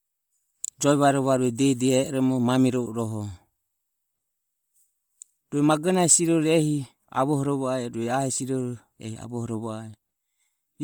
joe Vaerovaueje diehi diehi e o romo soroe mamirovo i roho rue magonahe hesi rohu ro avohorovo a e rue a hesi ro huro ehi avohorovo a e